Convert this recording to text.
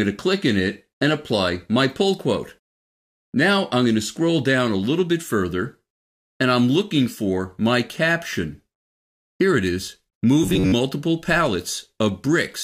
going to click in it and apply my pull quote. Now I'm going to scroll down a little bit further and I'm looking for my caption. Here it is. Moving multiple pallets of bricks